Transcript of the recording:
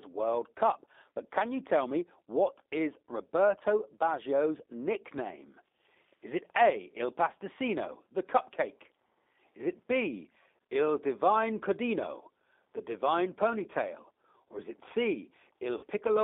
World Cup. But can you tell me what is Roberto Baggio's nickname? Is it A, Il Pasticcino, the cupcake? Is it B, Il Divine Codino, the divine ponytail? Or is it C, Il Piccolo